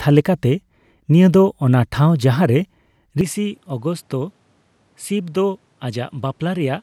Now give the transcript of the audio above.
ᱞᱮᱠᱟᱛᱮ, ᱱᱤᱭᱟᱹ ᱫᱚ ᱚᱱᱟ ᱴᱷᱟᱣ ᱡᱟᱸᱦᱟᱨᱮ ᱨᱤᱥᱤ ᱚᱜᱚᱥᱛᱚ ᱥᱤᱵ ᱫᱚ ᱟᱡᱟᱜ ᱵᱟᱯᱞᱟ ᱨᱮᱭᱟᱜ